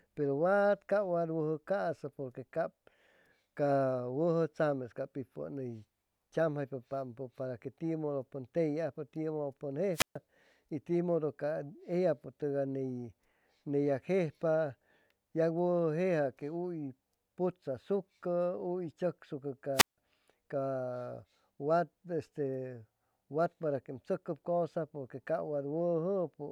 pero wat ca wat wuju ca'sa porque cab ca wuju tsame cab pit pun huy tsamjaypampo para que tie'epu pun tejiajpa tie'epu pun jejpa i timudu ca ella pu tugay ney ney ajejpa yac wuju jeja que huy putaasucu huy tsucsucu ca ca cawad este wat para que um tsucucub cusa por que cab wad wujupu